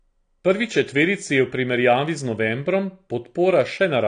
Prvi četverici je v primerjavi z novembrom podpora še